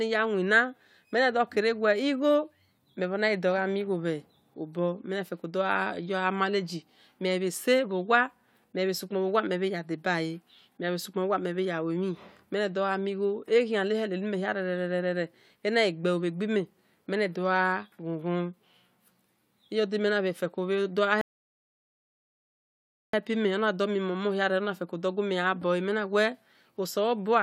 gha wina mhe ho doko me igho mhenaghi do mighi bhobom menaghi fe feo do ghamenge megha bhe sekpon bho we mhe ye debale megha se, whebhe laluelayin eghian hie reren enaigbelo bhegbe me mhe wan do ghe shan-gue iyodime nad bhedogha help me onan domime omhan hiea nedorel oha doguime ghabole meweife oselobue